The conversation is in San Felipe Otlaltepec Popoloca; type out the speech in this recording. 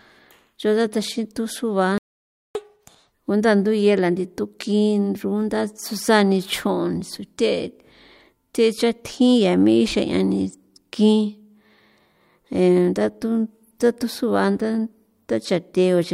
chunda taxin tusuaba utandui ela utukin inrunda tsusa ni chjon sutheꞌe thi yatjin mi ya xeꞌan ni kin endato ndatusuan nda tachathe undaxan